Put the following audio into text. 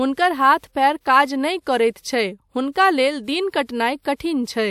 हुनकर हाथ पयर काज नहि करैत छै, हुनका लेल दिन कटनाय कठिन छै।